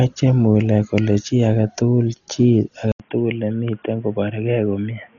Kimochei Mulee kole chii age tugul chii agetugul ne miten koboriekei komie.